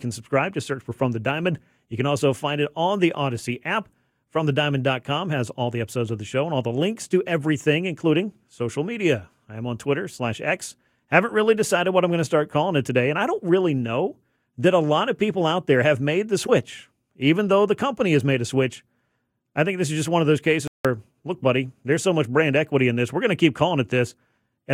can subscribe. to search for From the Diamond. You can also find it on the Odyssey app. FromTheDiamond.com has all the episodes of the show and all the links to everything, including social media. I am on Twitter slash X. Haven't really decided what I'm going to start calling it today, and I don't really know that a lot of people out there have made the switch, even though the company has made a switch. I think this is just one of those cases where, look, buddy, there's so much brand equity in this. We're going to keep calling it this and